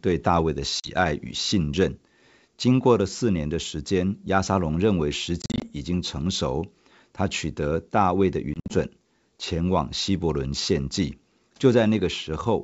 对大卫的喜爱与信任。经过了四年的时间，押沙龙认为时机已经成熟，他取得大卫的允准，前往希伯伦献祭。就在那个时候，